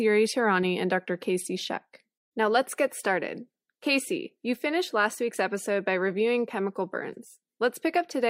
Bassiri-Tehrani and Dr. Casey Sheck. Now let's get started. Casey, you finished last week's episode by reviewing chemical burns. Let's pick up today